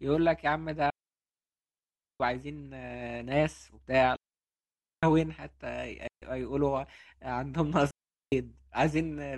يقول لك يا عم ده وعايزين آه، ناس وبتاع السنبلاوين حتى ي- ي- يقولوا عندهم نقص مواليد عايزين آه،